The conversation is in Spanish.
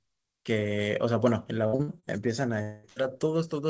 que, o sea, bueno, en la uno empiezan a infectar a todos, todos